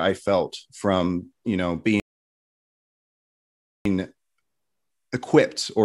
I felt from, you know, being equipped or